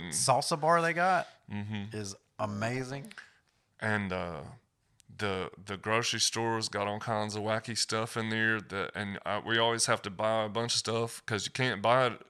and salsa bar they got mm-hmm. is amazing. And uh, the the grocery stores got all kinds of wacky stuff in there that, and I, we always have to buy a bunch of stuff because you can't buy it